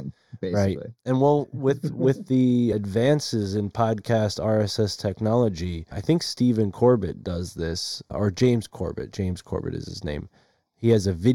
basically. Right. And well, with with the advances in podcast RSS technology, I think Stephen Corbett does this, or James Corbett. James Corbett is his name. He has a